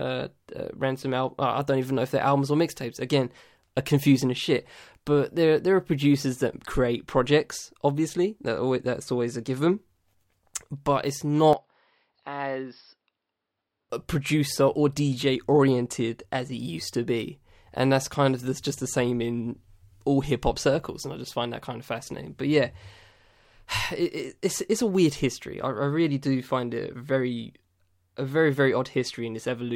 uh, uh ransom album. uh, I don't even know if they're albums or mixtapes. Again, are confusing as shit. But there there are producers that create projects. Obviously, that always, that's always a given. But it's not as producer or DJ oriented as it used to be and that's kind of that's just the same in all hip hop circles, and I just find that kind of fascinating. But yeah, it, it's it's a weird history. I, I really do find it very a very very odd history in this evolution